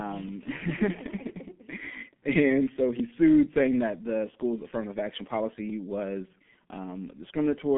Um, And so he sued, saying that the school's affirmative action policy was um, discriminatory